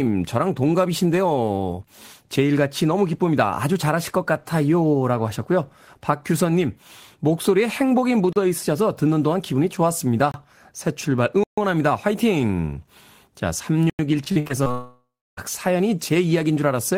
저랑 동갑이신데요. 제일같이 너무 기쁩니다. 아주 잘하실 것 같아요. 라고 하셨고요. 박규선님 목소리에 행복이 묻어 있으셔서 듣는 동안 기분이 좋았습니다. 새 출발 응원합니다. 화이팅! 자, 3617님께서는 사연이 제 이야기인 줄 알았어요.